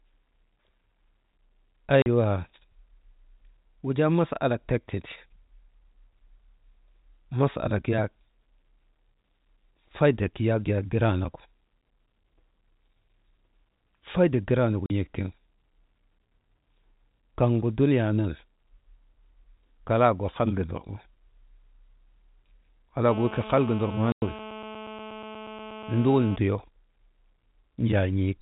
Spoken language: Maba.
Aywaa wujaa mas alak tek tindi, masalak yak faydek yak jaa giraa nagu, faydek giraanagu n̰ek tiŋ kaŋgu dunuyaa nun kalagu halga ndorŋo kalaagu ke halga ndorŋoo nun dun nduyo jaan̰ii